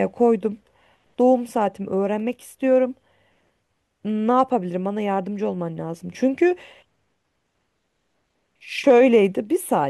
koydum. Doğum saatimi öğrenmek istiyorum. Ne yapabilirim? Bana yardımcı olman lazım. Çünkü Şöyleydi. Bir saniye